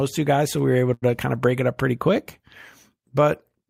those two guys, so we were able to kind of break it up pretty quick. But